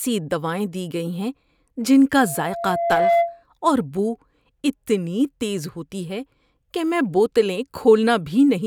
ایسی دوائیں دی گئی ہیں جن کا ذائقہ تلخ اور بو اتنی تیز ہوتی ہے کہ میں بوتلیں کھولنا بھی نہیں